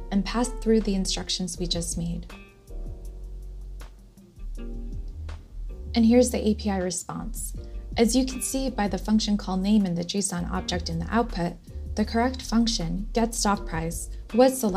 and pass through the instructions we just made. And here's the API response. As you can see by the function call name in the JSON object in the output, the correct function, getStockPrice, was